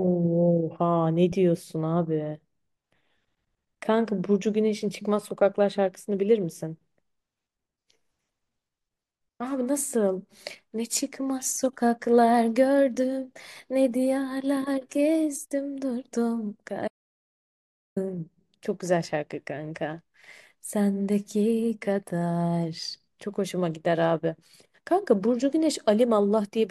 Oha ne diyorsun abi? Kanka Burcu Güneş'in Çıkmaz Sokaklar şarkısını bilir misin? Abi nasıl? Ne çıkmaz sokaklar gördüm, ne diyarlar gezdim durdum, kaybolmadım. Çok güzel şarkı kanka. Sendeki kadar. Çok hoşuma gider abi. Kanka Burcu Güneş Alim Allah diye bir